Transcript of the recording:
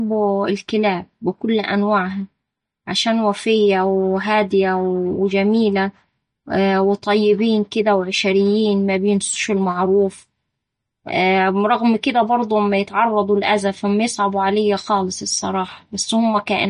أحبه الكلاب بكل أنواعها عشان وفية وهادية وجميلة و وطيبين كدا وعشريين، مبينسوش المعروف. و ورغم كدا أما يتعرضو لأذى فاما يصعبو عليا خالص الصراحة. بس هما كائنات